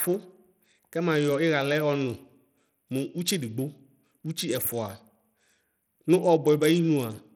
kɛmayɔ iɣa lɛ ɔnʋ mʋ etsiedigbo utsi ɛfʋa nʋ ɔbʋɛba anyinʋa